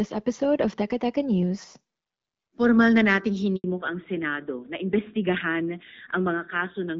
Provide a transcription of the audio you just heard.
this episode of Teka Teka News. Formal na nating hinimok ang Senado na imbestigahan ang mga kaso ng